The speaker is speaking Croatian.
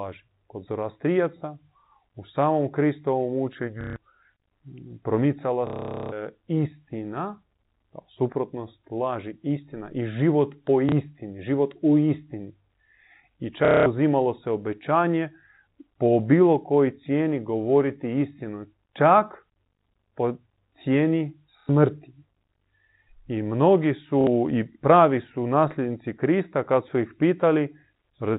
laži. Kod zoroastrijaca, u samom Kristovom učenju, promicala istina, suprotnost laži, istina i život po istini, život u istini. I čak uzimalo se obećanje po bilo koji cijeni govoriti istinu, čak po cijeni smrti. I mnogi su i pravi su nasljednici Krista kad su ih pitali,